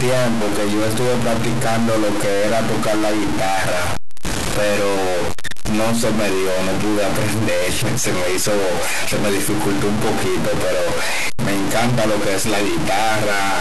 tiempo que yo estuve practicando lo que era tocar la guitarra. pero no se me dio, no pude aprender, se me hizo, se me dificultó un poquito, pero me encanta lo que es la guitarra